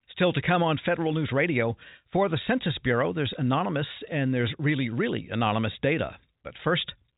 Still to come on Federal News Radio, for the Census Bureau, there's anonymous and there's really, really anonymous data. But first,